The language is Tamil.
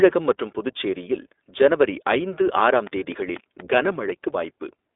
தமிழகம் மற்றும் புதுச்சேரியில் ஜனவரி ஐந்து, ஆறாம் தேதிகளில் கனமைழைக்கு வாய்ப்பு